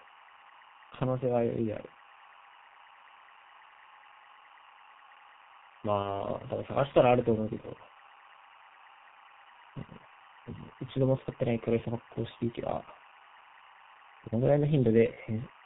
可能性は余裕である。まあ、多分探したらあると思うけど、うん一度も使ってない黒い砂漠公式ウィキは、どのぐらいの頻度で変